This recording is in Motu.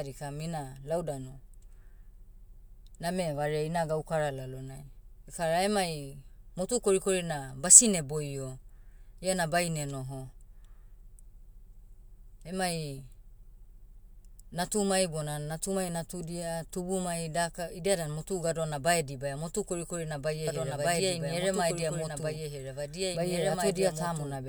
dikadikam ina, lau danu, name vareai ina gaukara lalonai. Ekara aemai, motu korikori na, basine boio. Iana baine noho. Emai, natumai bona natumai natudia tubumai daka idia dan motu gado na bae dibaia motu korikori na baie hereva. Dia ini erema edia motu, baie atodia tamona